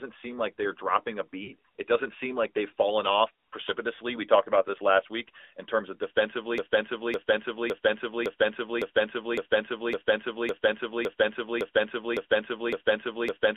doesn't seem like they're dropping a beat. It doesn't seem like they've fallen off precipitously. We talked about this last week in terms of defensively